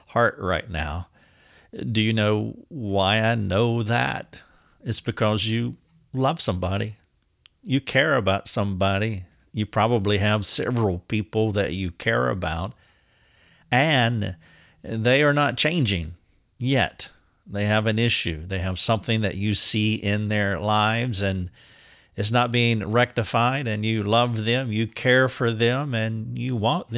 heart right now. Do you know why I know that? It's because you love somebody, you care about somebody, you probably have several people that you care about, and they are not changing yet they have an issue. They have something that you see in their lives and it's not being rectified, and you love them, you care for them, and you want